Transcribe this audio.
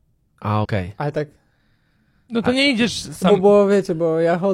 A, okej. Okay. Ale tak... No to A... nie idziesz sam... Bo, bo wiecie, bo ja